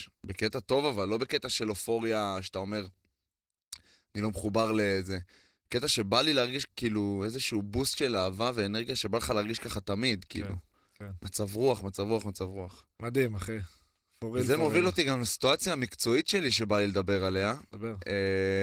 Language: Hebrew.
בקטע טוב, אבל לא בקטע של אופוריה, שאתה אומר, אני לא מחובר לזה. קטע שבא לי להרגיש כאילו איזשהו בוסט של אהבה ואנרגיה שבא לך להרגיש ככה תמיד, כן, כאילו. כן. מצב רוח, מצב רוח, מצב רוח. מדהים, אחי. פוריל, וזה פוריל. מוביל אותי גם לסיטואציה המקצועית שלי שבא לי לדבר עליה. דבר. אה,